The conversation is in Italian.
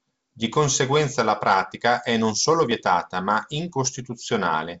Di conseguenza la pratica è non solo vietata ma incostituzionale.